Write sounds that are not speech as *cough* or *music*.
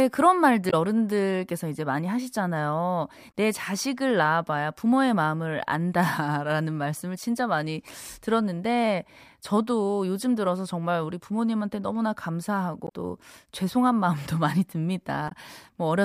그런 말들 어른들께서 이제 많이 하시잖아요. 내 자식을 낳아봐야 부모의 마음을 안다라는 *laughs* 말씀을 진짜 많이 들었는데 저도 요즘 들어서 정말 우리 부모님한테 너무나 감사하고 또 죄송한 마음도 *laughs* 많이 듭니다. 뭐